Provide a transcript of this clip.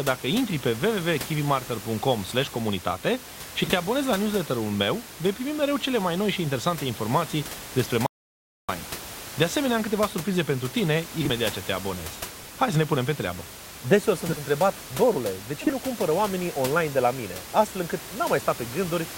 dacă intri pe www.kivimarter.com comunitate și te abonezi la newsletterul meu, vei primi mereu cele mai noi și interesante informații despre online. De asemenea, am câteva surprize pentru tine imediat ce te abonezi. Hai să ne punem pe treabă! Deseori sunt întrebat, Dorule, de ce nu cumpără oamenii online de la mine? Astfel încât n-am mai stat pe gânduri